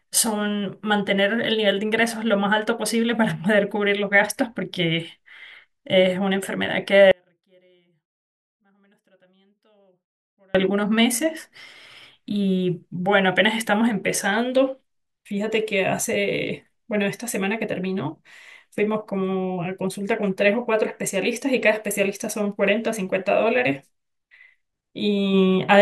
son mantener el nivel de ingresos lo más alto posible para poder cubrir los gastos porque es una enfermedad que algunos meses. Y bueno, apenas estamos empezando. Fíjate que hace, bueno, esta semana que terminó, fuimos como a consulta con tres o cuatro especialistas y cada especialista son 40 o 50 dólares. Y